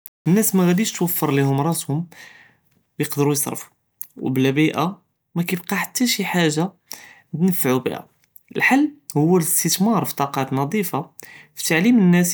אנאס מאגאדיש תופאר ליהם ראס'הם יקדראו יצרפו ו בלא ביאה מאקיבקע חתא שי חאג'ה יתנפעו ביה, אלחל הואא אלאיסטתמר פי טאקאת נדזיפה פי תעלים אנאס